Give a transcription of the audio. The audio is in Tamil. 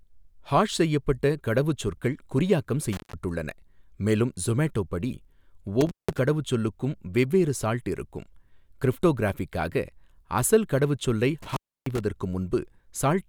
ஹாஷ் செய்யப்பட்ட கடவுச்சொற்கள் குறியாக்கம் செய்யப்பட்டுள்ளன, மேலும் சொமேட்டோ படி, கடவுச்சொல்லுக்கும் வெவ்வேறு சால்ட் இருக்கும், கிரிப்டோகிராஃபிக்காக, அசல் கடவுச்சொல்லை செய்வதற்கு முன்பு சால்டிங்